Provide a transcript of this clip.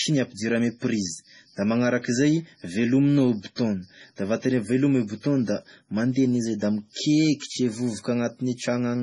ampidiry ame prizy da magnaraky zay velominao e boton-any da vatany e velomy ny boton-ny da mandeha an'igny zay da mikekitry e vovoky agnatine tragno